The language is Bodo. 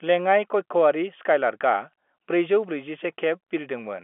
लेङाइ-कक्षआरि स्काईलार्कआ 441 खेब बिरदोंमोन।